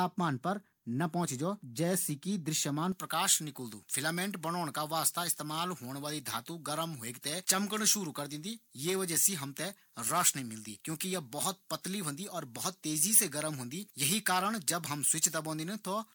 तापमान पर ना पौछी जौ। जै से कि दृश्यमान प्रकाश निकल्दू। फिलामेंट थें बणोंण मा प्रयुक्त धातु गर्म ह्वे थें चमकणु शुरू कर देंदी। ये वजह से हम थें रौशनी मिलदी। क्योंकि या बहुत तेजी से गर्म होंदी। येही कारण सी ज़ब हम स्विच दबोंदिन त